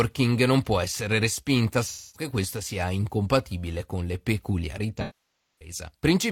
working non può essere respinta, questa sia incompatibile con le peculiarità Principi